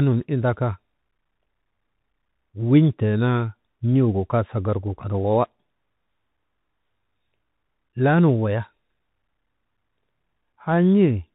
indaka win̰tee naa n̰uugu kaa sagargu kan waya, laanun waya haa n̰e